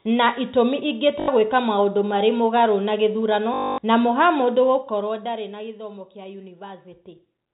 na itũmi ingĩ gwĩka maũndũ marĩ mũgarũ na gĩthurano na Mohamud gũkorwo ndaarĩ na gĩthomo kĩa yunivasĩtĩ,